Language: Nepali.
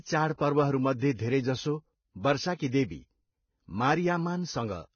चाडपर्वहरूमध्ये धेरैजसो वर्षाकी देवी मारियाम्मानसँग